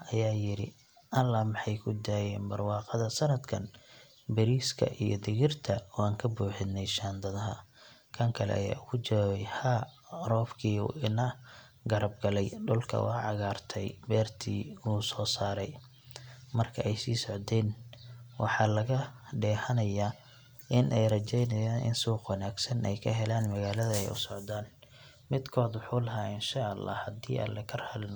ayaa yidhi, "Alla maxay ku daayeen barwaaqada sanadkan, bariiska iyo digirta waan ka buuxinnay shandadaha." Kan kale ayaa ugu jawaabay, "Haa, roobkii wuu na garab galay, dhulka wuu caga dhigtay, beertii wuu soo saaray." Markii ay sii socdeen, waxaa laga dheehanayay in ay rajeynayaan in suuq wanaagsan ay ka helaan magaalada ay u socdaan. Midkood wuxuu lahaa, "Insha Allaah, haddii Alle raali ka